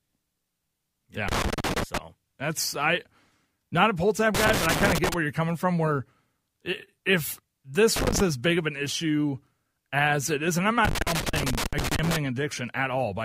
yeah. So that's I not a pull tab guy, but I kind of get where you're coming from. Where if this was as big of an issue as it is, and I'm not downplaying a gambling addiction at all by